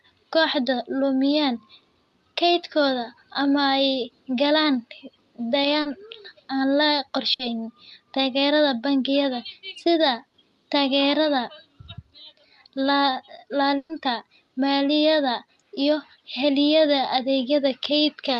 kooxdu lumiyaan kaydkooda ama ay galaan deyn aan la qorsheyn. Taageerada bangiyada – sida tababarrada, la-talinta maaliyadeed, iyo helidda adeegyo kaydin